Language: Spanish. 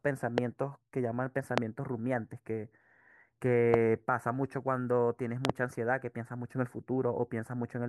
pensamientos que llaman pensamientos rumiantes, que pasa mucho cuando tienes mucha ansiedad, que piensas mucho en el futuro o piensas mucho en el